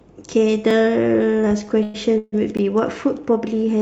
K the last question would be what food probably